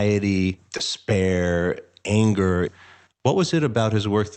anxiety, despair, anger. What was it about his work